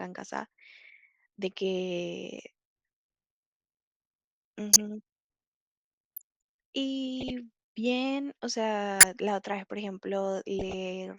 en casa, de que... ujú. Y bien, o sea, la otra vez, por ejemplo, le